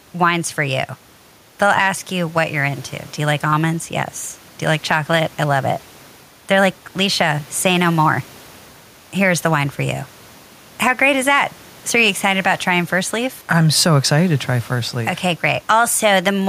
wines for you. They'll ask you what you're into. Do you like almonds? Yes. Do you like chocolate? I love it. They're like, Leisha, say no more. Here's the wine for you. How great is that? So are you excited about trying Firstleaf? I'm so excited to try Firstleaf. Okay, great. Also, the